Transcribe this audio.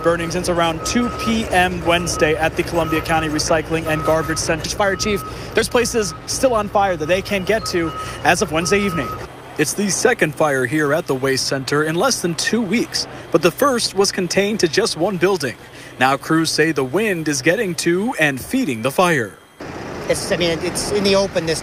burning since around 2 p.m. Wednesday at the Columbia County Recycling and Garbage Center. Fire Chief, there's places still on fire that they can not get to as of Wednesday evening. It's the second fire here at the Waste Center in less than two weeks, but the first was contained to just one building. Now crews say the wind is getting to and feeding the fire. It's, I mean, it's in the open this